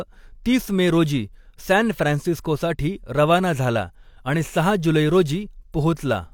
तीस मे रोजी सॅन फ्रान्सिस्कोसाठी रवाना झाला आणि सहा जुलै रोजी पोहोचला.